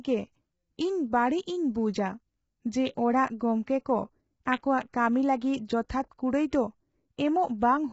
ᱜᱮ ᱤᱧ ᱵᱟᱹᱲᱤᱡ ᱤᱧ ᱵᱩᱡᱟ ᱡᱮ ᱚᱲᱟᱜ ᱜᱚᱢᱠᱮ ᱠᱚ ᱟᱠᱚᱣᱟᱜ ᱠᱟᱹᱢᱤ ᱞᱟᱹᱜᱤᱫ ᱡᱚᱛᱷᱟᱛ ᱠᱩᱲᱟᱭ ᱫᱚ ᱮᱢᱚᱜ ᱵᱟᱝ